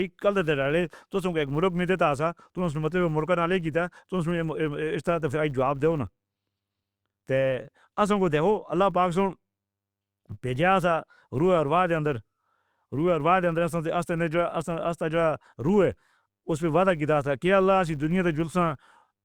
کل تیرے آلو تو ایک ملک میں ہی تو ایسا مطلب مرغے نالے کی تو اس طرح سے جواب دو نا۔ تو اللہ پاک سے بھی آزاد ہو۔ ارباز اندر ہوا۔ ارباز اندر سے اصلیت اصلیت رہی ہے۔ اس پر وعدہ کیا تھا کہ اللہ دنیا سے